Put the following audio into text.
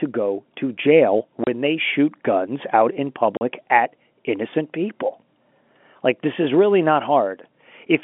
to go to jail when they shoot guns out in public at innocent people. Like, this is really not hard. If